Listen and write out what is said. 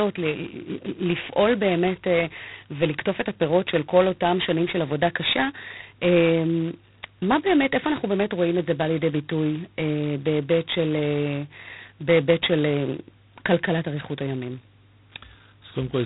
לפעול באמת ולקטוף את הפירות של כל אותם שנים של עבודה קשה, מה באמת, איפה אנחנו באמת רואים את זה בא לידי ביטוי בהיבט של, בהיבט של כלכלת אריכות הימים? אז קודם כל,